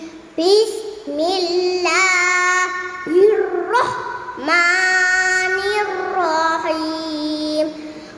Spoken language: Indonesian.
Bismillahirrahmanirrahim.